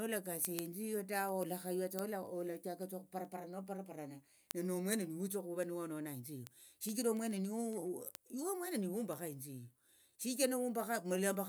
nolakasia inthu yiyo tawe olakhaywa alachakatsa okhuparapara noparaparana niniwe omwene niwe witsa okhuva nuwonona inthu yiyo iwo omwene niwe wumbakha inthu shichira nihumbakha mulombakha